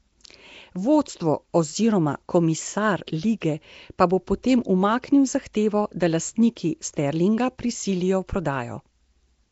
Vodstvo oziroma komisar lige pa bo potem umaknil zahtevo, da lastniki Sterlinga prisilijo v prodajo.